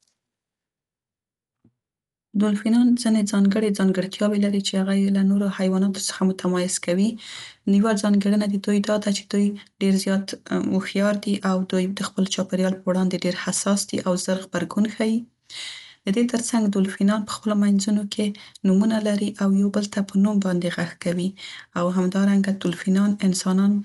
دولفینان ځینې ځانګړې ځانګړتیاوې لري چې هغه یې له نورو حیواناتو څخه متمایز کوي، یوه ځانګیړنه د دوی دا ده چې دوی ډير هوښیار دي او د خپل چاپیریال په وړاندې ډير حساس دي او زر غبرګون ښيي، د دې تر څنګ دولفینان په خپلو مینځو کې نومونه لري او یو بل ته په نوم باندې غږ کوي. او همدارنګه دولفینان انسانانو